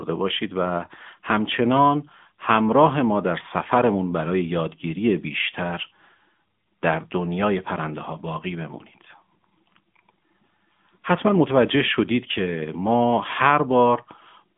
باشید و همچنان همراه ما در سفرمون برای یادگیری بیشتر در دنیای پرنده ها باقی بمونید حتما متوجه شدید که ما هر بار